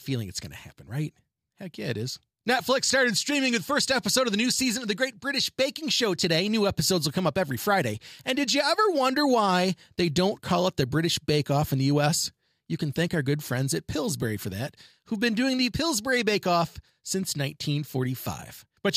feeling it's going to happen, right? Heck yeah, it is. Netflix started streaming the first episode of the new season of The Great British Baking Show today. New episodes will come up every Friday. And did you ever wonder why they don't call it the British Bake Off in the US? You can thank our good friends at Pillsbury for that, who've been doing the Pillsbury Bake Off since 1945. But